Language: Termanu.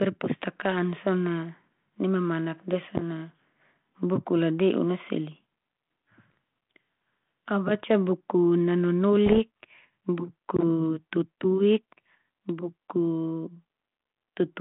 perpustakaan so na, nai mamanak ndia so na buku la de'un na seli. Au baca buku nanonolik, buku tutuik, buku tutui